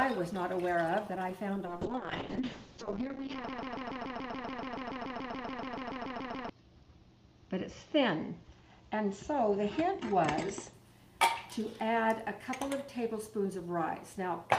I was not aware of that I found online. So here we have but it's thin. And so the hint was to add a couple of tablespoons of rice. Now,